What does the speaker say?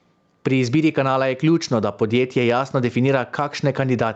Pri izbiri kanala je ključno, da podjetje jasno definira, kakšne kandidate